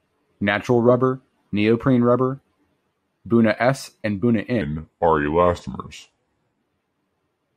Natural rubber, neoprene rubber, buna-s and buna-n are elastomers.